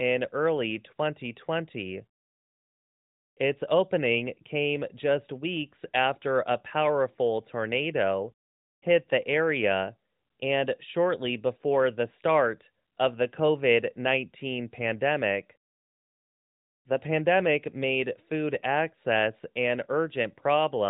in early 2020. Its opening came just weeks after a powerful tornado hit the area and shortly before the start of the COVID 19 pandemic. The pandemic made food access an urgent problem.